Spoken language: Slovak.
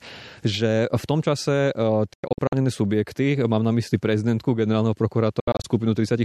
že v tom čase tie oprávnené subjekty, mám na mysli prezidentku, generálneho prokurátora a skupinu 30